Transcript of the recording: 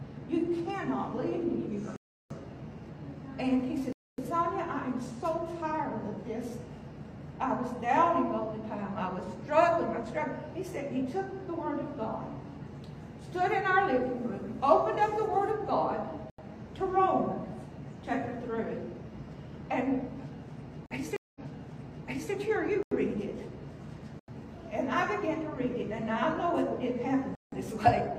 You cannot leave me here. And he said, Sonia, I am so tired of this I was doubting all the time. I was struggling. I was struggling. He said he took the Word of God, stood in our living room, opened up the Word of God to Romans chapter 3. And he said, here, you read it. And I began to read it, and I know it didn't happen this way.